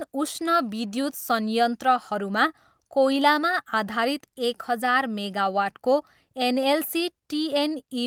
उष्ण विद्युत संयन्त्रहरूमा कोइलामा आधारित एक हजार मेगावाटको एनएलसी टिएनइबी